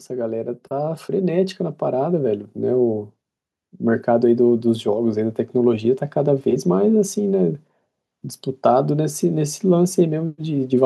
a galera tá frenética na parada, velho, né? O mercado aí do, dos jogos, aí da tecnologia tá cada vez mais, assim, né? disputado nesse, nesse lance aí mesmo de, de